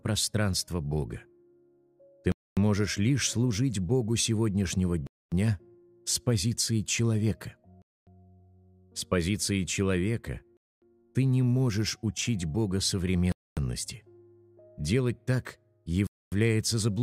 пространства Бога. Ты можешь лишь служить Богу сегодняшнего дня с позиции человека. С позиции человека ты не можешь учить Бога современности. Делать так является